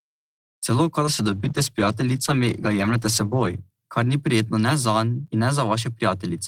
Celo kadar se dobite s prijateljicami ga jemljete s seboj, kar ni prijetno ne zanj in ne za vaše prijateljice.